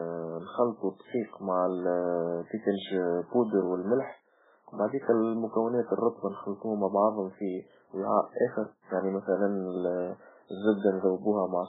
نخلطو الدقيق مع البيكينج باودر والملح، بعديكا المكونات الرطبة نخلطوهم مع بعضهم في وعاء آخر يعني مثلا الزبدة نذوبوها مع